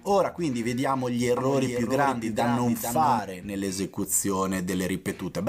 Ora quindi vediamo gli errori più grandi da non fare nell'esecuzione delle ripetute. Beh,